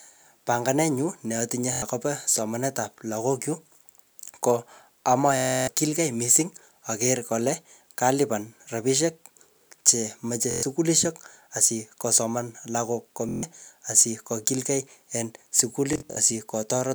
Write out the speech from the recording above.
Panganet nyuu ne atinye akobo somanet ap lagok chuk ko amache akilgei missing aker kole kalipan rabisiek chemeche sukulishek asikosoman lagok komyee asikogilgei en sukulit, asikotoreto